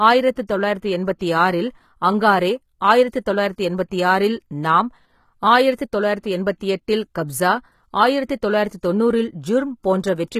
ஆயிரத்து தொள்ளாயிரத்து எண்பத்தி ஆறில் அங்காரே, ஆயிரத்து தொள்ளாயிரத்து எண்பத்தி ஆறில் நாம், ஆயிரத்து தொள்ளாயிரத்து எண்பத்தி எட்டில் கப்ஸா, ஆயிரத்து தொள்ளாயிரத்து தொண்ணூறில் ஜுர்ம் போன்ற வெற்றிப்